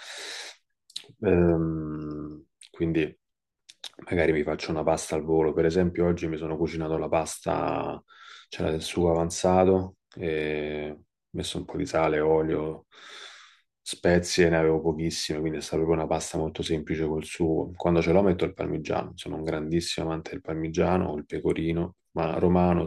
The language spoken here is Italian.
Ehm, quindi magari mi faccio una pasta al volo, per esempio oggi mi sono cucinato la pasta, c'era del sugo avanzato, e ho messo un po' di sale, olio, Spezie ne avevo pochissime, quindi è stata proprio una pasta molto semplice col sugo. Quando ce l'ho metto il parmigiano, sono un grandissimo amante del parmigiano o il pecorino, ma romano o